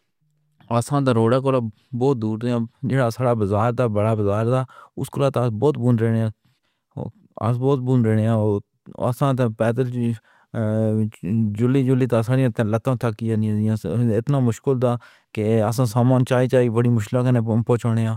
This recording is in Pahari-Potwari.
آسان والا روڈ وی کولوں بہت دور اے۔ جو سارا بازار تے وڈا اسکول ایتھے نیں، اوہ بہت بھونڈے نیں۔ آسان تے پیدل ہی جولیاں جولیاں تھک کے لُٹ پئے آں، اِنّے مشکل حالات نیں کہ آسان سامان چاہے چاہے بڑی محنت نال پہنچایا